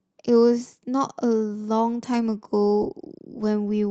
it was not a long ago when we were